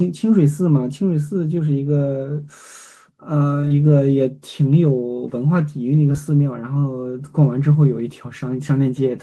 清水寺嘛，清水寺就是一个呃一个也挺有文化底蕴的一个寺庙。然后逛完之后有一条商商店街也特